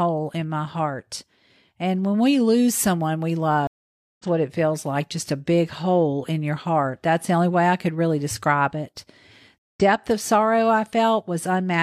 hole in my heart. And when we lose someone we love, what it feels like just a big hole in your heart. That's the only way I could really describe it. depth of sorrow I felt was unmatched